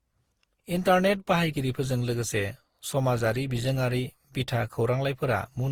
internet बाहायगिरिफोरजों लोगोसे, समाजारि बिजोंआरि बिथा खौरांलाइफोरा